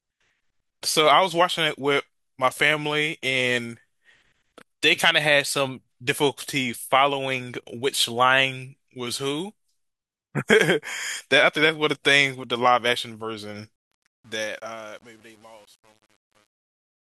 so I was watching it with my family, and they kind of had some difficulty following which line was who. That I think that's one of the things with the live action version that uh maybe they lost from when it was animated.